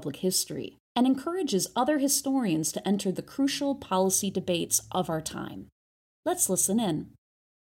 public history and encourages other historians to enter the crucial policy debates of our time. Let's listen in.